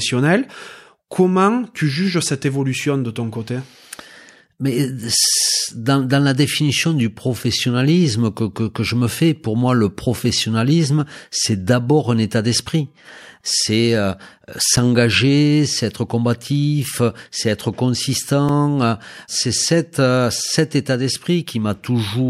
professionnel. Comment tu juges cette évolution de ton côté mais euh, dans, la définition du professionnalisme que, que, je me fais, pour moi, le professionnalisme, c'est d'abord un état d'esprit. C'est euh, s'engager, c'est être combatif, c'est être consistant. C'est cet, euh, cet état d'esprit qui m'a toujours